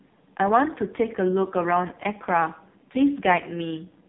I want to have a look around Accra please guide me